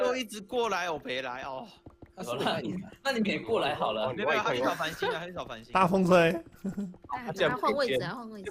都一直过来，我陪来哦。那那你，那你别过来好了，我有，可以。很少烦心啊，很少烦心。大风吹，他讲换位置啊，换位置。